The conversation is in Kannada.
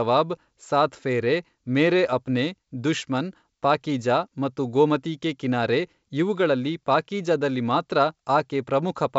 ಜವಾಬ್, ಸಾತ್ ಫೇರೇ, ಮೇರೇ ಅಪ್ನೇ, ದುಶ್ಮನ್, ಪಾಕೀಜಾ ಮತ್ತು ಗೋಮತಿ ಕೇ ಕಿನಾರೇ ಇವುಗಳಲ್ಲಿ ಪಾಕೀಜಾದಲ್ಲಿ ಮಾತ್ರ ಆಕೆ ಪ್ರಮುಖ